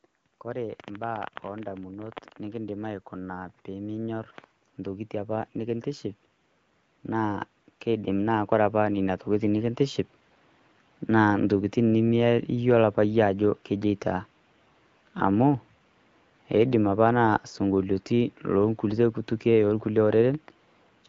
kore mbaa oo ndamunot nikindim aikuna piiminyor ntokitii apaa nikintiship naa keidip naa kore apaa nenia tokitii apa nikintiship naa ntokitin nimi iyieloo apa yie ajo kejoitwa amu eidim apaa naa sinkoliotii lenkulie kutukwee ee lkulie oreren